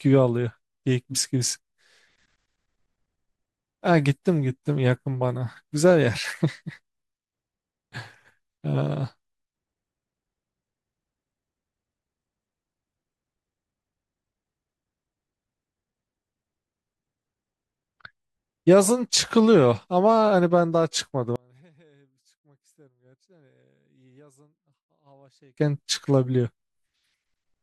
alıyor. Geyik bisküvisi. Ha, gittim gittim yakın bana. Güzel yer. Ha. Yazın çıkılıyor ama hani ben daha çıkmadım hani çıkmak isterim gerçi hani e, yazın ha- hava şeyken çıkılabiliyor.